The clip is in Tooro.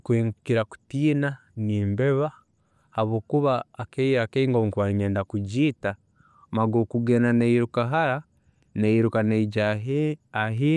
﻿Eki nkukira kutiina nembeba habwokuba akaire akaingi obundikuba ninyenda kugiita mumwanya gwokugenda neyiruka hara, neyiiruka neija ahundi,